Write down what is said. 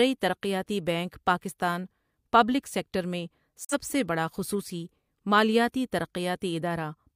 ترقیاتی bank Pakistan public sector میں سب سے بڑا خصوصی مالیاتی ترقیاتی ادارہ